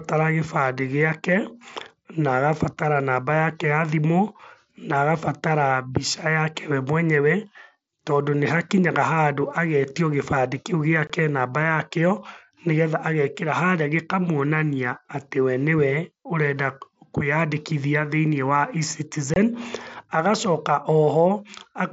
gĩbandĩ gĩake, na agabatara namba yake ya thimũ, na agabatara mbica yake we mwenyewe, tondũ nĩhakinyaga handũ agetio gĩbandĩ kĩu gĩake namba yakĩo, nĩgetha agekĩra harĩa gĩkamuonania atĩ we nĩwe ũrenda kwĩyandĩkithia thĩiniĩ wa eCitizen, agacoka oho